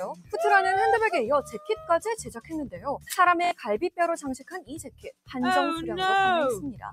푸트라는 핸드백에 이어 재킷까지 제작했는데요. 사람의 갈비뼈로 장식한 이 재킷 한정 oh, 수량으로 판매했습니다.